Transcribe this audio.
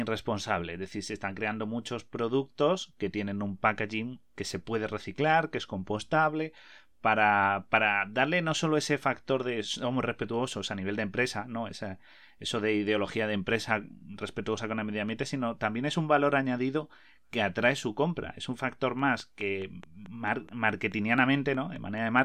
responsable. Es decir, se están creando muchos productos que tienen un packaging que se puede reciclar, que es compostable, para, darle no solo ese factor de somos respetuosos a nivel de empresa, ¿no? Esa, eso de ideología de empresa respetuosa con el medio ambiente, sino también es un valor añadido que atrae su compra. Es un factor más que marketingianamente, ¿no? De manera de